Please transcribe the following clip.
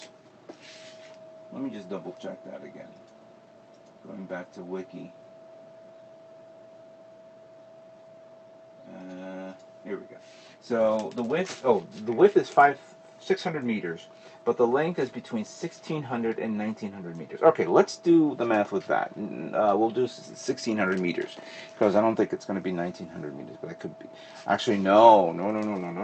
Let me just double check that again going back to wiki uh, here we go so the width oh the width is five 600 meters but the length is between 1600 and 1900 meters okay let's do the math with that uh, we'll do 1600 meters because I don't think it's going to be 1900 meters but it could be actually no no no no no